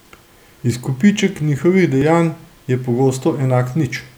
Izkupiček njihovih dejanj je pogosto enak nič.